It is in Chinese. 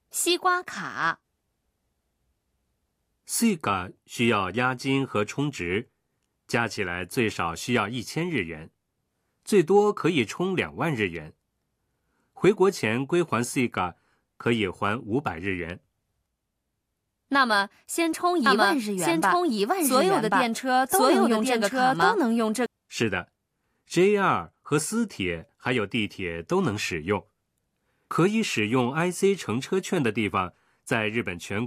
西瓜卡，Suica 需要押金和充值，加起来最少需要一千日元，最多可以充两万日元。回国前归还 Suica 可以还五百日元。那么先充一万日元吧。所有的电车都能用这个卡吗？是的，JR 和私铁还有地铁都能使用。可以使用 IC 乘车券的地方，在日本全